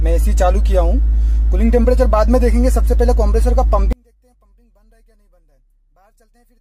मैं एसी चालू किया हूँ कूलिंग टेम्परेचर बाद में देखेंगे सबसे पहले कॉम्प्रेसर का पंपिंग देखते हैं पंपिंग बन रहा है क्या नहीं बन रहा है बाहर चलते हैं फिर